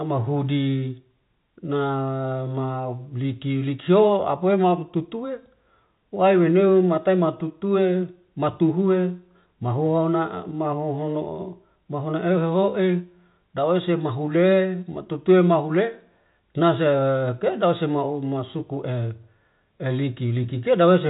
namahudi na maliki likiho akuwema tutuwe waiweneo matai matutue matuhue mahona mahohono euhohoe dawese mahule matutui maule nase keda dasemau masuku liki likike dawese